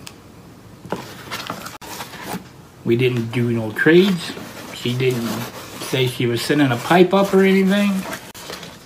We didn't do no trades. She didn't say she was sending a pipe up or anything.